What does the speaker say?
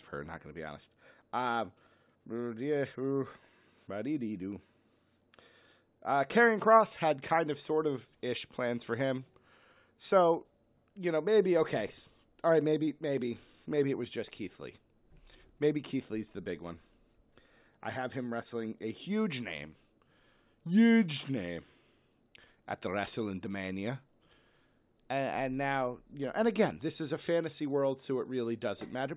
for her, not going to be honest. Um, uh, Karrion Cross had kind of, sort of ish plans for him. So, you know, maybe, okay. All right, maybe, maybe, maybe it was just Keith Lee. Maybe Keith Lee's the big one. I have him wrestling a huge name, huge name at the Wrestling Demania. And, and now, you know, and again, this is a fantasy world, so it really doesn't matter,